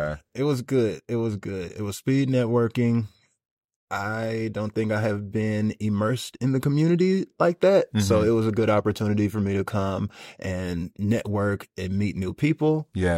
It was good. It was good. It was speed networking. I don't think I have been immersed in the community like that, mm-hmm. so it was a good opportunity for me to come and network and meet new people. Yeah.